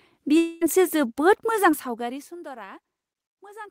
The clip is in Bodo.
बेयो मोनसे जोबोद मोजां सावगारि सुन्दरा! मोजां